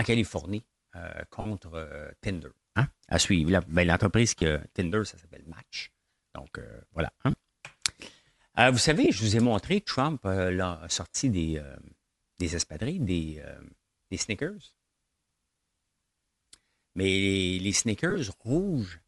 Californie euh, contre euh, Tinder. Hein, à suivre. Ben, l'entreprise que Tinder, ça s'appelle Match. Donc euh, voilà. Hein. vous savez, je vous ai montré Trump a sorti des, des espadrilles, des, les sneakers. Mais les, sneakers rouges